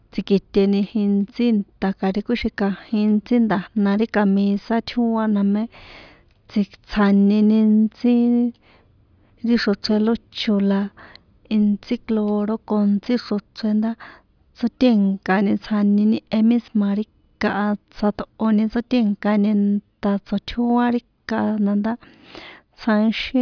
Tsi̱kiṭeni jintsí nta kja̱ ri kuíxikjanjin intsí nda̱jna ri camisa tjóá na mé tsjani intsí ri xrochren lócho la intsí cloro ko ntsí xrochren ndá tsóténkani tsjanini e misma̱ ri ka a tsjatꞌoni tsóténkani ta tsoṭjóá ri ika na ndá tsjaixini